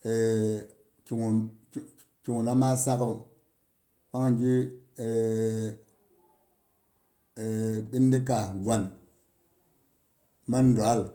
ki gu- ki gu h na ma sakhu panggu ɓindi kaas gwan man duall